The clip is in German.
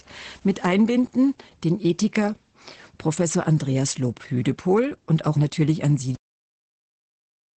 mit einbinden, den Ethiker Professor Andreas Lob-Hüdepohl und auch natürlich an Sie passieren,